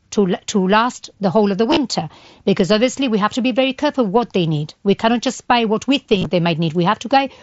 to, to last the whole of the winter, because obviously we have to be very careful what they need. We cannot just buy what we think they might need. We have to buy